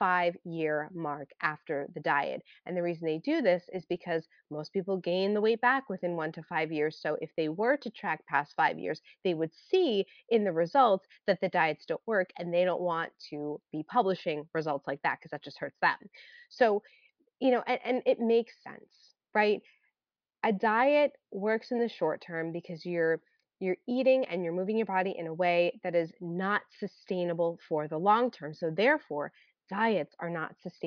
five year mark after the diet. And the reason they do this is because most people gain the weight back within one to five years. So, if they were to track past five years, they would see in the results that the diets don't work and they don't want to be publishing results like that because that just hurts them. So, you know, and, and it makes sense, right? a diet works in the short term because you're you're eating and you're moving your body in a way that is not sustainable for the long term. So therefore, diets are not